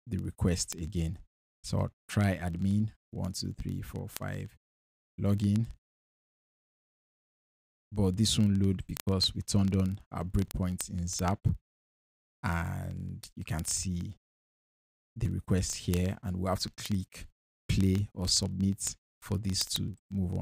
the request again. So I'll try admin one, two, three, four, five, login but this won't load because we turned on our breakpoints in Zap and you can see the request here and we have to click play or submit for this to move